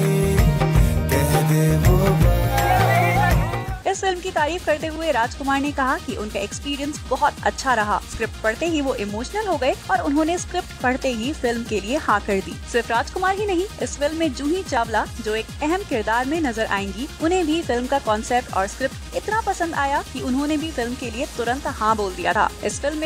film की तारीफ करते हुए राजकुमार ने कहा कि उनका एक्सपीरियंस बहुत अच्छा रहा स्क्रिप्ट पढ़ते ही वो इमोशनल हो गए और उन्होंने स्क्रिप्ट पढ़ते ही फिल्म के लिए हाँ कर दी सिर्फ राजकुमार ही नहीं इस फिल्म में जूही चावला जो एक अहम किरदार में नजर आएंगी उन्हें भी फिल्म का कॉन्सेप्ट और स्क्रिप्ट इतना पसंद आया की उन्होंने भी फिल्म के लिए तुरंत हाँ बोल दिया था इस फिल्म में